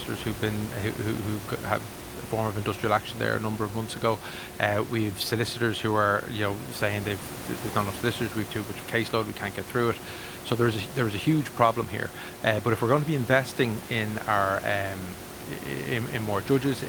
who've been who, who've got, had a form of industrial action there a number of months ago. Uh, we have solicitors who are, you know, saying they've there's not enough solicitors. We've too much caseload. We can't get through it. So there's a, there's a huge problem here. Uh, but if we're going to be investing in our um, in, in, more judges